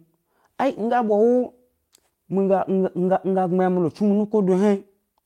ai mi ga ɓwa ewo mi ga nga nga nga gbmiya mi l tsnu mi nukodo hna yi,